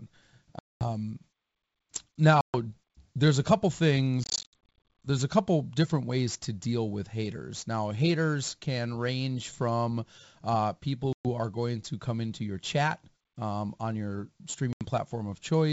Um, now, there's a couple things, there's a couple different ways to deal with haters. Now, haters can range from uh, people are going to come into your chat um, on your streaming platform of choice